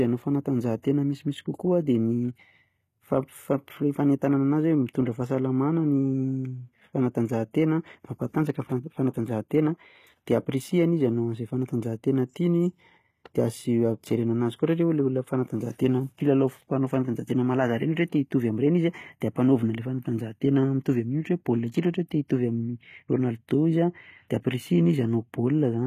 hanao fanatanjahantena misimisy kokoa dia ny fampi- fanentanana an'azy hoe mitondra fahasalamana ny fanatanjahantena mampatanjaka ny fanatanjahantena dia ampirisihana izy hanao an'izay fanatanjahantena tiany, dia asi- ampijerena an'azy koa ilay olona fanatanjahantena, mpilalao mpanao fanatanjahantena malaza ireny, ohatra hoe te hitovy amin'ireny izy an, dia ampanaovina ilay fanatanjahantena mitovy amin'iny, ohatra hoe baolina kitra ohatra hoe te-hitovy amin'i Ronaldo izy an dia ampirisihana izy hanao baolina izany,